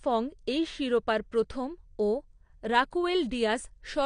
ফং এই শিরোপার প্রথম ও রাকুয়েল ডিয়াজ